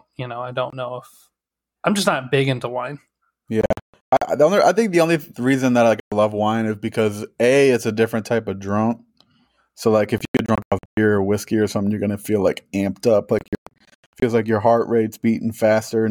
you know, I don't know if I'm just not big into wine. Yeah, I the only, I think the only reason that like love wine is because a it's a different type of drunk. So like if you get drunk off beer or whiskey or something, you're gonna feel like amped up, like your feels like your heart rate's beating faster and